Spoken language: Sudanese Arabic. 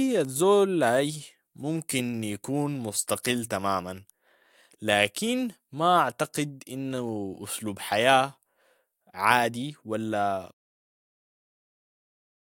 الزول اي ممكن يكون مستقل تماما، لكن ما اعتقد انو اسلوب حياة عادي ولا منتشر و ما